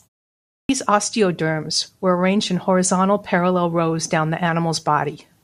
These osteoderms were arranged in horizontal parallel rows down the animal's body.